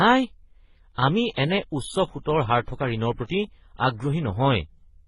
নাই! আমি এনে উচ্চ সুতৰ হাৰ থকা ঋণৰ প্ৰতি আগ্ৰহী নহয়।